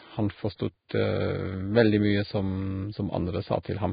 Han forstod veldig mye som som andre sa til ham.